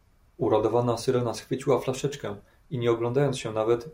"Uradowana Syrena schwyciła flaszeczkę i, nie oglądając się nawet,